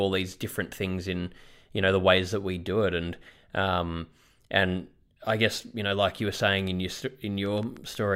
all these different things in you know the ways that we do it and um, and I guess you know, like you were saying in your in your story,